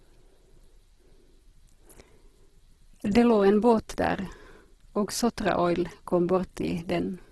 - Det lå en båt der , og "Sotraoil" kom borti den.